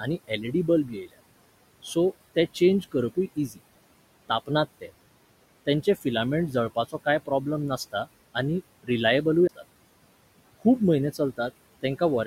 आनी LED. Bulb येयल्यात. So, ते चेन्ज करपूय इझी. तापनात ते, तेंचे फिलामेंट जळपाचो कांय प्रोब्लम नासता आनी रिलाएबलूय आसतात. खूब म्हयने चलतात, तेंकां